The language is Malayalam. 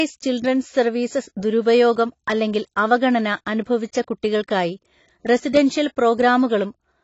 ചിൽഡ്രൻസ് സർവീസസ് ദുരുപയോഗം അല്ലെങ്കിൽ അവഗണന അനുഭവിച്ച കുട്ടികൾക്കായി റെസിഡൻഷ്യൽ പ്രോഗ്രാമുകളും